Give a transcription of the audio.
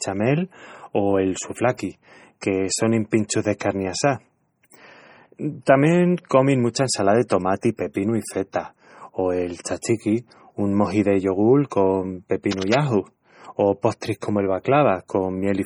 bechamel; o el souvlaki, que sonin pinchus de carni assá.. Tamién comin mucha ensalá de tomati, pepinu i feta, o el tzatziki, un moji de yogul con pepinu i aju; o postris comu el baklava, con miel i